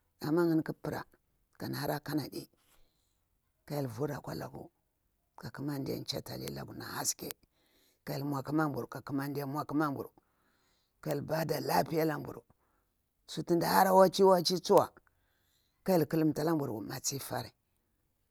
amah ngani ƙu parah kaɗi hara kanadi kah hyel vura akwa laku kah ƙumade nchitali lalwanaka haske. kati hyel nmwa ƙuma nburu kah ƙumade mmwa ƙuma nburu. kah hyel bada lafiya alah nburu. Suti ndi hara wachi tsu kah hyel ƙulunta aburu matsifur tsu,